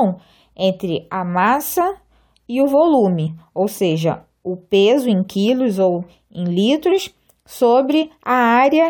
entre a massa e o volume, ou seja, o peso em quilos ou em litros sobre a área